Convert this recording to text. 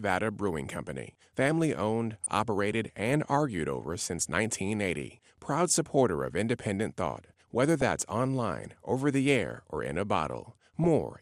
Nevada Brewing Company, family owned, operated, and argued over since 1980. Proud supporter of independent thought, whether that's online, over the air, or in a bottle. More